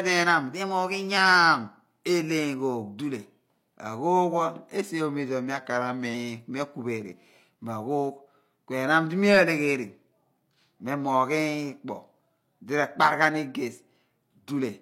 odọ enaam di emoogh inyaam eleeny ghoogh. ghoogh pho, esi omopho idi mi a kar amiin ku a kureri mo a'ghoogh pho kue naam di mi alegher, mo emoogh inyaam, epu oye.